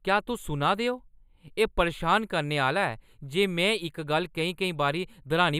क्या तुस सुना दे ओ? एह्‌ परेशान करने आह्‌ला ऐ जे में इक गल्ल केईं-केईं बारी दर्‌हानी